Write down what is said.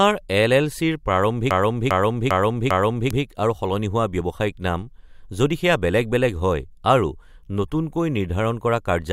এল.এল.চি.-ৰ প্ৰাৰম্ভিক প্ৰাৰম্ভিক আৰু সলনি হোৱা ব্যৱসায়িক নাম, যদি ই বেলেগ বেলেগ হয়; আৰু নতুনকৈ নিৰ্ধাৰণ কৰা